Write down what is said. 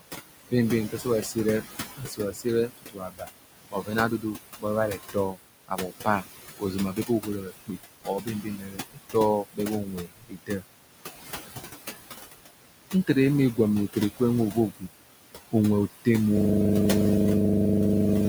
re nta asa bhasere, ahumo asa bhasere tutu bhaba bhoven adudu be bha reto haopa oʒama be bha ohora habha kpe. Or bembem nre rotu bė bha unwe hareda. Nta era ema gwan hothere kwem hovovi, unwe hothee ma bhoven